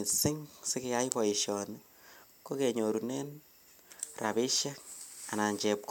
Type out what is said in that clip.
mising sikeyai boishoni ko kenyorunen rabishek anan